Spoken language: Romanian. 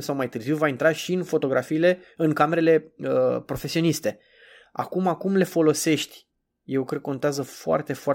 sau mai târziu, va intra și în fotografiile, în camerele uh, profesioniste. Acum, acum le folosești. Eu cred că contează foarte, foarte